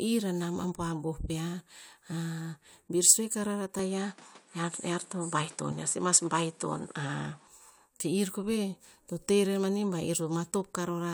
ir ama nam ambuh ambuh pear. bir sue karar a taiah ear- ear to baiton, ear sih mas baiton. peh ir koveh to teh rer mani ba, ir to matop karo rar,